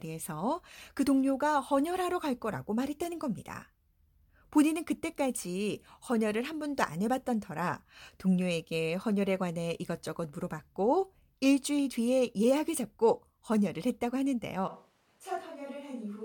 자리에서 그 동료가 헌혈하러 갈 거라고 말했다는 겁니다. 본인은 그때까지 헌혈을 한 번도 안 해봤던 터라 동료에게 헌혈에 관해 이것저것 물어봤고 일주일 뒤에 예약을 잡고 헌혈을 했다고 하는데요. 첫 헌혈을 한 이후